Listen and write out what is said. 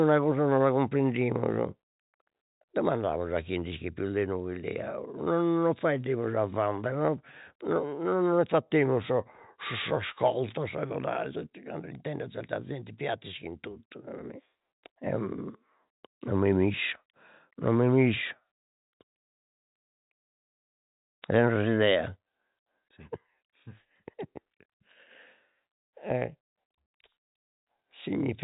una cosa non la cumprendimus dimandamus a chie nd'ischit pius de nois, dialu no no faeddemus a vanvera no no no los fattemus sos sos contos sas 'bodales de l'intender zerta zente in piatta ischin totu, e eo non mi miscio, non mi miscio, 'idea e significa